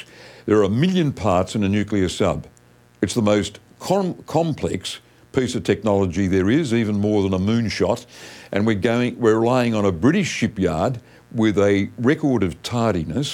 There are a million parts in a nuclear sub. It's the most com- complex piece of technology there is, even more than a moonshot. And we're going, we're relying on a British shipyard with a record of tardiness